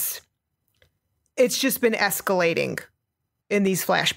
it's just been escalating in these